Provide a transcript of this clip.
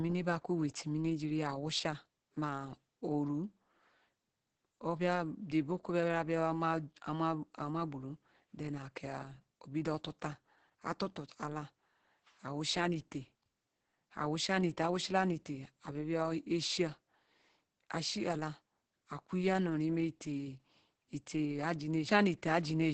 mini beku with min jiri-uyi ma oru obia the beku obido otuta otutu-ahala ayi wushia ni iteh ayi wushia nj iteh ayi wushila ni iteh ayi bia beh shia ayi shi-ala ayi kuya nu lme itel utah ayi ji ne